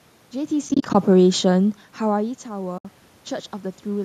J T C Corporation Hawaii Tower Church of the True